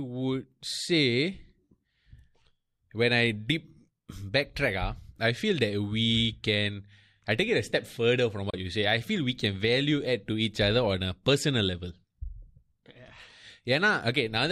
would say when I deep backtrack, ah, I feel that we can. I take it a step further from what you say. I feel we can value add to each other on a personal level. Yeah. Now, okay, now